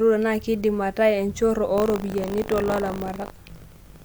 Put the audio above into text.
lotorok naa keidim ataa enchorro oo ropiyiani to laramatak